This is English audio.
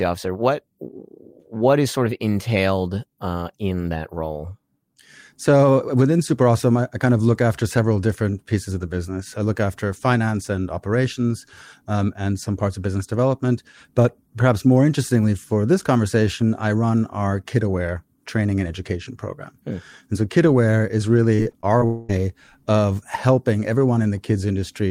officer, what what is sort of entailed uh, in that role? So within Super Awesome, I, I, kind of look after several different pieces of the business. I look after finance and operations um, and some parts of business development. But perhaps more interestingly for this conversation, I run our KidAware training and education program. Yeah. And so KidAware is really our way of helping everyone in the kids industry